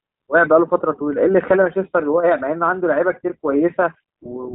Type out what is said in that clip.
واقع بقاله فتره طويله ايه اللي خلى مانشستر واقع مع ان عنده لعيبه كتير كويسه و-